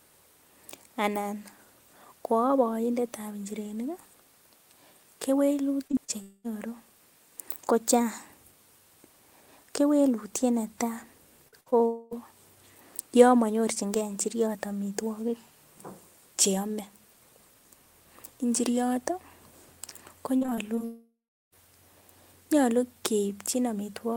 anan ko aboindetab njirenik ii, kewelutik che kinyoru ko chang, kewelutiet ne tai, ko yo monyorchinkei njiriot amitwogik che ame, njiriot ii ko nyalu, nyalu keipchin amitwogik